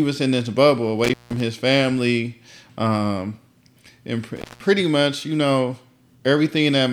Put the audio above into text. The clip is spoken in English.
was in this bubble away his family, um, and pretty much you know everything that